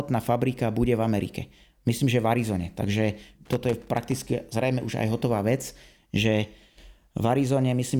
fabrika bude v Amerike. Myslím, že v Arizone. Takže toto je prakticky zrejme už aj hotová vec, že v Arizone myslím,